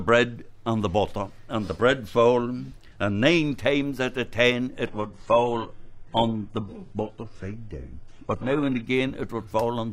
bread on the butter, and the bread fall, and nine times out of ten it would fall on the butter side down. But now and again it would fall on